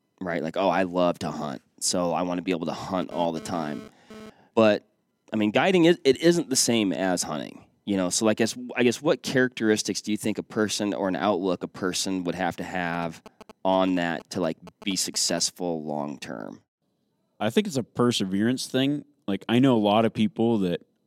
right? Like, oh, I love to hunt. So I want to be able to hunt all the time. But I mean, guiding is, it isn't the same as hunting, you know? So I guess, I guess what characteristics do you think a person or an outlook a person would have to have on that to like be successful long term? I think it's a perseverance thing. Like I know a lot of people that